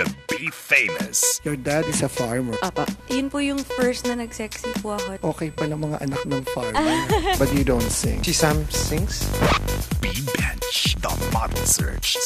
be famous. Your dad is a farmer. Apa. Yun po yung first na nag-sexy po ako. Okay pala mga anak ng farmer. but you don't sing. Si Sam sings. Be Bench, The Model Search,